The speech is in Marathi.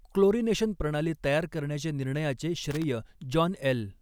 क्लोरिनेशन प्रणाली तयार करण्याच्या निर्णयाचे श्रेय जॉन एल.